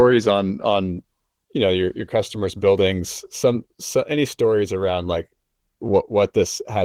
on on you know your your customers' buildings? Some so, any stories around like what what this has